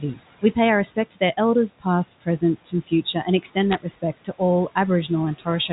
We pay our respect to their elders, past, present, and future, and extend that respect to all Aboriginal and Torres Strait